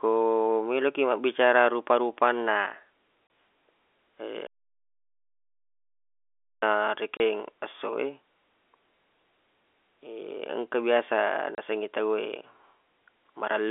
meloq kiq mabbicara rupa-rupanna kondisinna rekeng esso e engka biasa nasengnge tawwe